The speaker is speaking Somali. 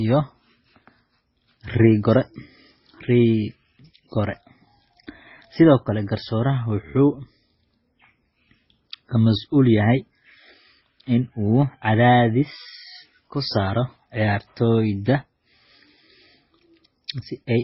iyo rigoore. Sidoo kale, garsooraha wuxuu ka mas'uul yahay in uu cadaadis ku saaro ciyaartoyda